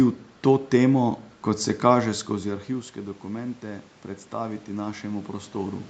to temo, kot se kaže skozi arhivske dokumente, predstaviti našemu prostoru.